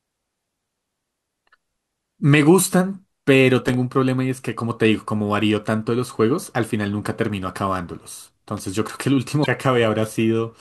Me gustan, pero tengo un problema y es que, como te digo, como varío tanto de los juegos, al final nunca termino acabándolos. Entonces yo creo que el último que acabé habrá sido,